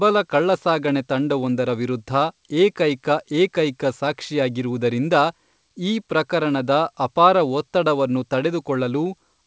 ಕಳ್ಳಸಾಗಣೆ ತಂಡವೊಂದರ ವಿರುದ್ಧ ಏಕೈಕ ಏಕೈಕ ಸಾಕ್ಷಿಯಾಗಿರುವುದರಿಂದ ಈ ಪ್ರಕರಣದ ಅಪಾರ ಒತ್ತಡವನ್ನು ತಡೆದುಕೊಳ್ಳಲು